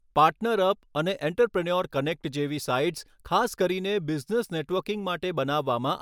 PartnerUp અને entrepreneur connect જેવી sites ખાસ કરીને બિઝનેસ નેટવર્કિંગ માટે બનાવવામાં